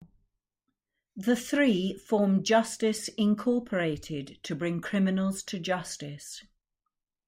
The three form Justice, Incorporated to bring criminals to justice.